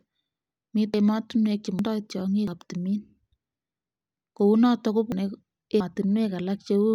mitei emotinwek chematinyei rabinik. nito anyun kobwonei emet ab